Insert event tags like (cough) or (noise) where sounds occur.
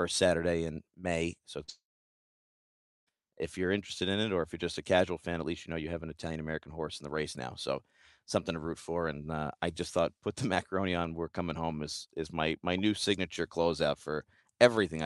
first Saturday in May, so it's if you're interested in it or if you're just a casual fan, at least you know you have an Italian American horse in the race now. So something to root for. And uh, I just thought put the (laughs) macaroni on. We're coming home is is my my new signature closeout for everything I